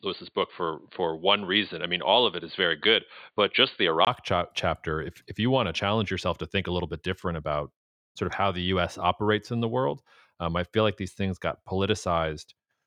Lewis's book for for one reason, I mean, all of it is very good, but just the Iraq chapter. If if you want to challenge yourself to think a little bit different about sort of how the U.S. operates in the world, um, I feel like these things got politicized